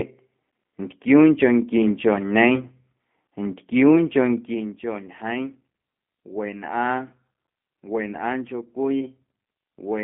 ntquiuunchonquincho ñeeⁿ, ntquiuunchonquincho ñjeeⁿ, wenꞌaaⁿ, wenꞌaaⁿncho cwii,